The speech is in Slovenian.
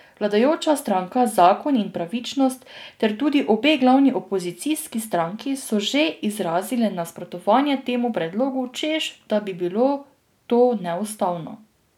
Vladajoča stranka Zakon in pravičnost ter tudi obe glavni opozicijski stranki so že izrazile nasprotovanje temu predlogu, češ da bi bilo to neustavno.